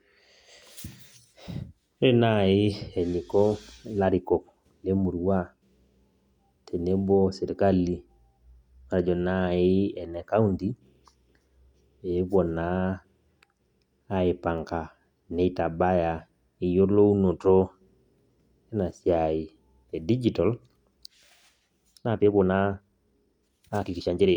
Ore nai eniko larikok lemurua tenebo sirkali matejo nai ene kaunti, pepuo naa aipanka neitabaya eyiolounoto enasiai edijitol, naa pepuo naa aakikisha njere